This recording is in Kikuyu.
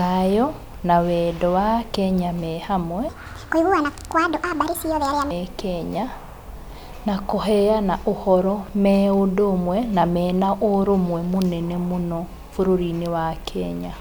Thayũ na wendo wa Akenya mehamwe, kũiguana kwa andũ a mbarĩ ciothe arĩa me Kenya, na kũheyana ũhoro meũndũ ũmwe, na mena ũrũmwe mũnene mũno bũrũri-inĩ wa Kenya.